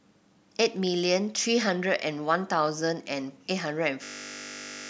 eight million three hundred and One Thousand and eight hundred and